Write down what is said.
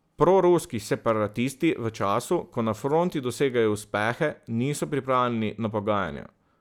Proruski separatisti v času, ko na fronti dosegajo uspehe, niso pripravljeni na pogajanja.